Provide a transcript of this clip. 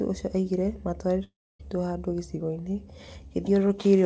ũcio oigĩte matwarirwo mũtitũ handũ gĩcigo-inĩ gĩathiorokĩirio